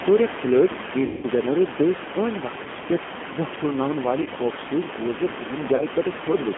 بطور اكھ کھلٲڑ، گیم ڈیزائنرو دٕسۍ عٲنہِ وقتس پیٹھ وۄٹھ تُلناون والہِ خوفہٕ سۭتۍ گوس بہٕ بہن جایہ پیٹھہٕ تھو٘د